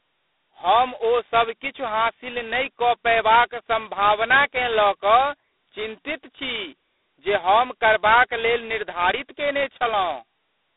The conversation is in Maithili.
हम ओ सब किछु हासिल नहि कऽ पएबाक सम्भावनाकेँ लऽ कऽ चिन्तित छी जे हम करबाक लेल निर्धारित केने छलहुँ।